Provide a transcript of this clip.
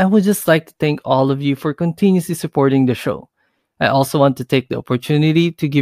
would just like to thank all of you for continuously supporting the show. I also want to take the opportunity to give